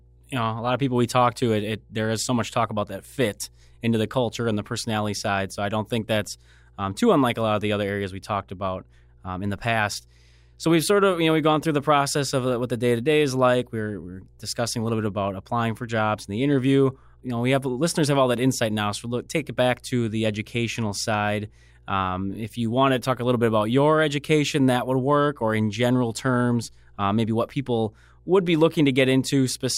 you know, a lot of people we talk to, it, it, there is so much talk about that fit into the culture and the personality side. So I don't think that's um, too unlike a lot of the other areas we talked about um, in the past. So we've sort of, you know, we've gone through the process of what the day to day is like. We're, we're discussing a little bit about applying for jobs and the interview. You know, we have listeners have all that insight now. So look, take it back to the educational side. Um, if you want to talk a little bit about your education, that would work, or in general terms, uh, maybe what people would be looking to get into